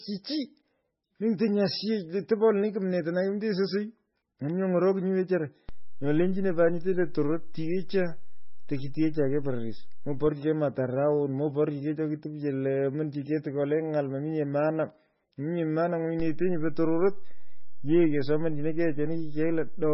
chi chi. meny’itenyinye asiyech lo topo lenee kumnee tonai kemitenyi sosei. nyoni nyo ny’orokinyi wechara. Nyo lechinenyi pat nyete le tororot tigheecha toketigheecha kei poros. Moporchi kei mutharaon moporchinkei cho kitopyo lo. omnichi kei tukolee ny’al. mominye maana. momunye maana ngwinetenyi potororot yee kesomon chino kei choni kikegh lo do